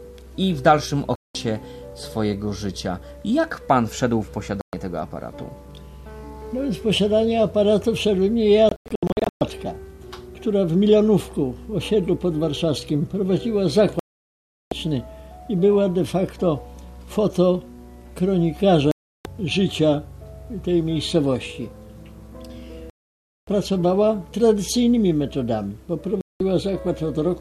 i w dalszym okresie swojego życia. Jak pan wszedł w posiadanie tego aparatu? No więc posiadanie aparatu wszedł nie ja, tylko moja matka, która w Milanówku, w osiedlu podwarszawskim, prowadziła zakład fotograficzny i była de facto fotokronikarzem życia tej miejscowości. pracowała tradycyjnymi metodami. Poprowadziła zakład od roku